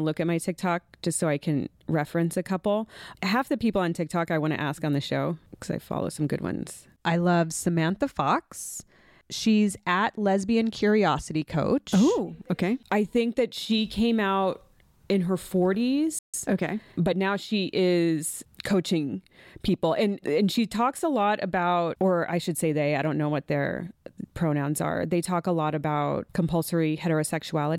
look at my TikTok just so I can reference a couple. Half the people on TikTok I want to ask on the show because I follow some good ones. I love Samantha Fox. She's at Lesbian Curiosity Coach. Oh, okay. I think that she came out in her 40s. Okay. But now she is coaching people and and she talks a lot about or I should say they, I don't know what their pronouns are. They talk a lot about compulsory heterosexuality